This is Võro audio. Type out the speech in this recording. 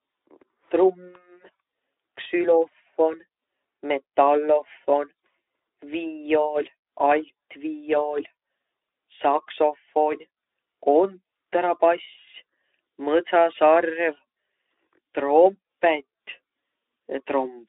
trumm, ksülofon, metallofon, viiol, altviiol, saksofon, kontrabass, mõtsasarv, trompet,